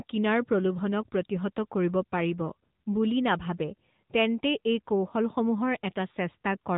কিনাৰ প্ৰলোভনক প্ৰতিহত কৰিব পাৰিব বুলি নাভাবে তেন্তে এই কৌশলসমূহৰ এটা চেষ্টা